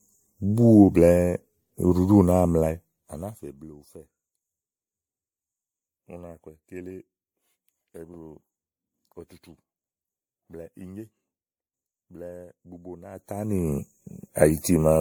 búwo blɛ̀ɛ uɖuɖú nàáa mlawɛ à nàáa fè blèe ufɛ́ɛ ú náa kɔwɛ. kele ɔ̀tùtù blɛ̀ɛ inyé blɛ̀ɛ bubo nàáa za ánì ayiti màa